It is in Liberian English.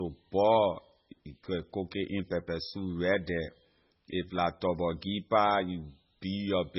to boil you can cook it in pepper soup right there if la torborgee pah you beat your